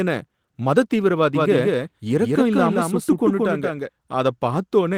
மதத் தீவிரவாதிங்க இரக்கம் இல்லாம சுட்டுக் கொன்ணுடாங்க, அதப் பார்த்தோனே